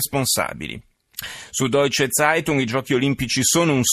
responsabili. Su Deutsche Zeitung i giochi olimpici sono un